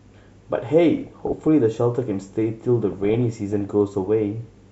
but hey hopefully the shelter can stay till the rainy season goes away